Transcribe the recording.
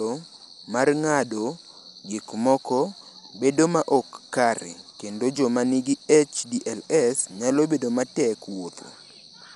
mar ng’ado gik moko bedo ma ok kare, kendo joma nigi HDLS nyalo bedo matek wuotho."